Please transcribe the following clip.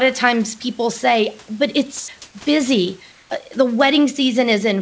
of times people say, but it's busy. Uh, the wedding season is in